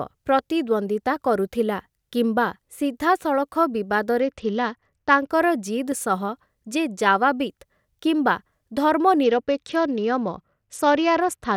ପ୍ରତିଦ୍ୱନ୍ଦ୍ୱିତା କରୁଥିଲା, କିମ୍ବା ସିଧାସଳଖ ବିବାଦରେ ଥିଲା ତାଙ୍କର ଜିଦ୍‌ ସହ ଯେ ଜାୱାବିତ୍ କିମ୍ବା ଧର୍ମନିରପେକ୍ଷ ନିୟମ ସରିଆର